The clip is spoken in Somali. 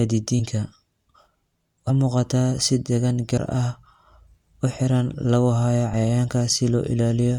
didinta, mugata si dawici gaar ah, wax yar aya laguxaya cayayankasi, si oilaliyo